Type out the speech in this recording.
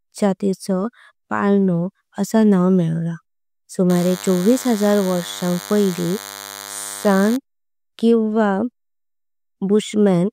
मानवजातीचो पळणो। असा नाव मेलाला सुमारे चौविस हजार वर्सांक। पायली सन किव्हा बुशमन।